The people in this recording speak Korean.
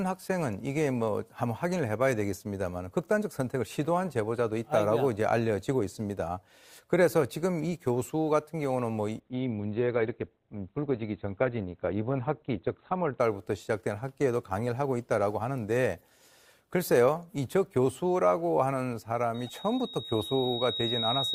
학생은 이게 뭐 한번 확인을 해봐야 되겠습니다만 극단적 선택을 시도한 제보자도 있다라고 아이제 알려지고 있습니다. 그래서 지금 이 교수 같은 경우는 뭐 이 문제가 이렇게 음, 불거지기 전까지니까 이번 학기 즉 3월 달부터 시작된 학기에도 강의를 하고 있다라고 하는데 글쎄요, 이 저 교수라고 하는 사람이 처음부터 교수가 되지는 않았을